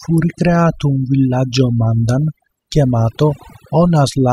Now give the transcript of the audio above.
Fu ricreato un villaggio Mandan, chiamato "On-a-Slant